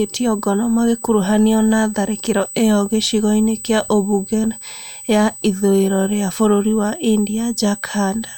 ngono magĩkuruhanio na tharĩkĩro ĩyo gĩcigo-inĩ kĩa ũmbunge ya ithũĩrobkĩa bũrũri wa India Jharkhand